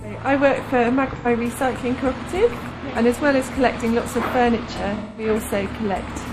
I work for Magpie Recycling Cooperative and as well as collecting lots of furniture, we also collect